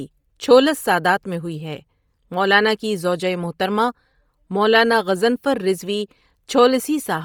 چھولس سادات میں ہوئی ہے مولانا کی زوجہ محترمہ، مولانا غضنفر رضوی چھولسی صاحب